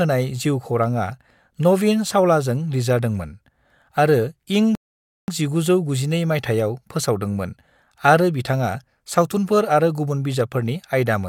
होनाय जिउ खौरांआ नवीन चावलाजों लिरजादोंमोन आरो इं 1992 माइथायाव फोसावदोंमोन आरो बिथाङा सावथुनफोर आरो गुबुन बिजाबफोरनि आयदामोन।